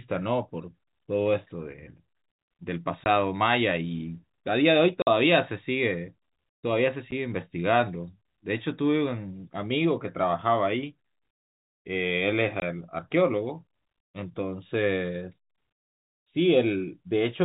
¿no? Por todo esto de, del pasado maya y a día de hoy todavía se sigue, todavía se sigue investigando. De hecho, tuve un amigo que trabajaba ahí, eh, él es el arqueólogo, entonces... Sí, el, de hecho